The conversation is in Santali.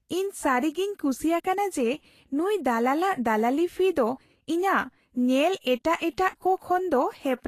ᱤᱧ ᱥᱟᱹᱨᱤᱜᱤᱧ ᱠᱩᱥᱤ ᱟᱠᱟᱱᱟ ᱡᱮ ᱱᱩᱭ ᱫᱟᱞᱟᱞᱟᱜ ᱫᱟᱞᱟᱞᱤ ᱯᱷᱤ ᱫᱚ ᱤᱧᱟᱹᱜ ᱧᱮᱞ ᱮᱴᱟᱜ ᱮᱴᱟᱜ ᱠᱚ ᱠᱷᱚᱱᱫᱚ ᱦᱮᱯᱨᱟᱣ